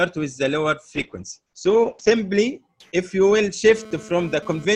with the lower frequency so simply if you will shift from the